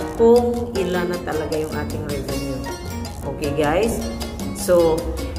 kung ilan na talaga yung ating revenue. Okay guys? So,